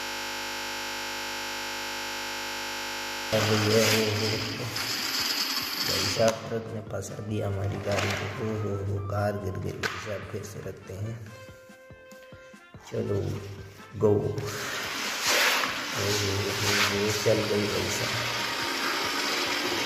कर रही है वो ऐसा ट्रक ने फंसा दिया हमारी गाड़ी को हो वो कार गिर गई ऐसा फिर से रखते हैं 叫做 Go，然后先跟一下。